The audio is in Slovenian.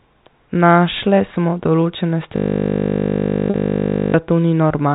Našle smo določene stvari da to ni